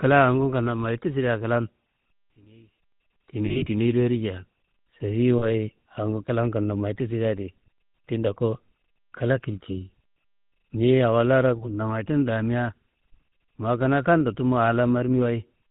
kla awongu kentamayitu siren klan tinei tinei, tineiro nja sefiwaye awongu klan kentamayitu sidea di tin toku kla kilcei. Niyi awo la kentamayitum damia, ma kanaa kan do tumu ala marimiwaye